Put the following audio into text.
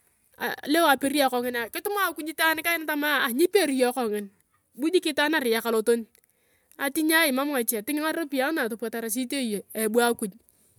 Leo apera nyona kongine kitumau akuji itaan kaina tamaa nyipera iyong kongina, bu jik itaan kaina arai ekalotana ati nyai mam ngache toting ngarupiua nua topwatare, si itee iyong abu akuj.